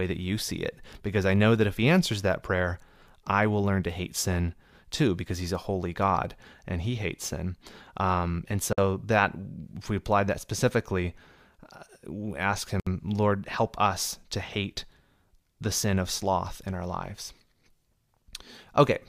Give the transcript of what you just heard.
that you see it. Because I know that if He answers that prayer, I will learn to hate sin too, because He's a holy God and He hates sin. Um, and so that, if we applied that specifically, uh, ask Him, Lord, help us to hate the sin of sloth in our lives. Okay,